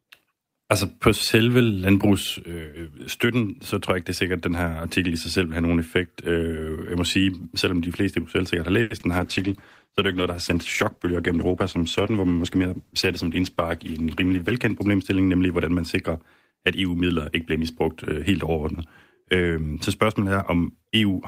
Altså på selve landbrugsstøtten, øh, så tror jeg ikke, det er sikkert, at den her artikel i sig selv vil have nogen effekt. Øh, jeg må sige, selvom de fleste i Bruxelles sikkert har læst den her artikel, så er det ikke noget, der har sendt chokbølger gennem Europa som sådan, hvor man måske mere ser det som et indspark i en rimelig velkendt problemstilling, nemlig hvordan man sikrer, at EU-midler ikke bliver misbrugt øh, helt overordnet. Øh, så spørgsmålet er, om EU